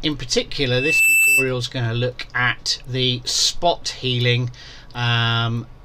in particular, this tutorial is going to look at the spot healing um,